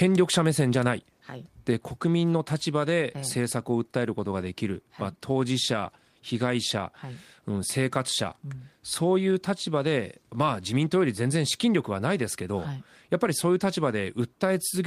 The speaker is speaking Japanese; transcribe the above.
権力者目線じゃない、はい、で国民の立場で政策を訴えることができる、まあ、当事者、被害者、はい、うん、生活者、うん、そういう立場で、まあ、自民党より全然資金力はないですけど、はい、やっぱりそういう立場で訴え続